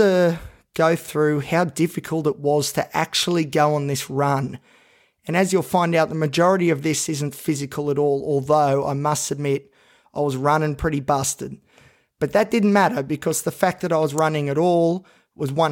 the go through how difficult it was to actually go on this run. And as you'll find out, the majority of this isn't physical at all, although I must admit I was running pretty busted. But that didn't matter because the fact that I was running at all was one